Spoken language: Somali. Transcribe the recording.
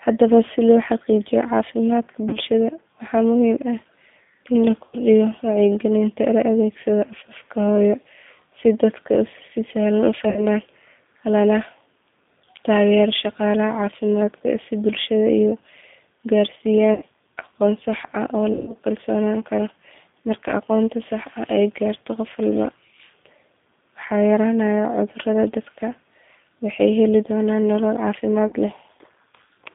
Haddaba si loo xaqiijiyo caafimaadka bulshada waxaa muhiim ah in la kordhiyo wacyigelinta, la adeegsado afafka hooyo si dadka si sahlan u fahmaan, lana taageero shaqaalaha caafimaadka si ay bulshada u gaarsiiyaan aqoon sax ah oo kalsoonaan karo. Marka aqoonta saxda ah ay gaarto qof walba waxaa yaraanaya cudurrada, dadkuna waxay heli doonaan nolol caafimaad leh.